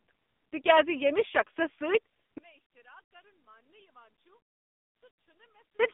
تکیاز ییمِس شخصس سۭتۍ مےٚ اشتراک کرُن مانٛنہٕ یوان چھُ سہ چھُنہٕ مےٚ سۭتۍ